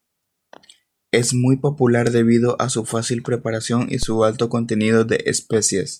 Es muy popular debido a su fácil preparación y su alto contenido de especias.